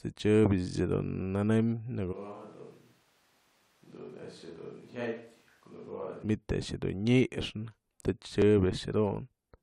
t'sedyëbyë ech dun nënëm në ko'o jadun, dun jadun a'ax dun jyatë, në ko'o manitë a'ax dun nyë'ëxnë t'sedyëbë a'ax jedun